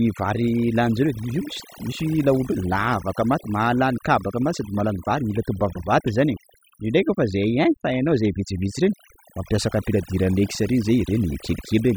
vary laninjareo izy io mis- misy laolo reo lavaka maty mahalany, kabaka maty sady mahalany vary, mila atao bavabavata zany e! _x000D_ Io ndreka efa zay hein! efa hainao zay ein efa hainao zay vitsivitsy reny mampiasa kapila duralex reny zay; reny kelikely reny